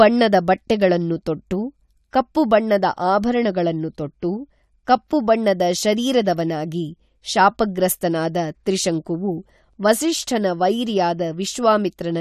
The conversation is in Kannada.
ಬಣ್ಣದ ಬಟ್ಟೆಗಳನ್ನು ತೊಟ್ಟು, ಕಪ್ಪು ಬಣ್ಣದ ಆಭರಣಗಳನ್ನು ತೊಟ್ಟು, ಕಪ್ಪು ಬಣ್ಣದ ಶರೀರದವನಾಗಿ, ಶಾಪಗ್ರಸ್ತನಾದ ತ್ರಿಶಂಕುವು ವಸಿಷ್ಠನ ವೈರಿಯಾದ ವಿಶ್ವಾಮಿತ್ರನನ್ನು